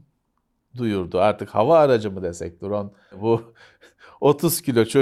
duyurdu. Artık hava aracı mı desek drone bu 30 kilo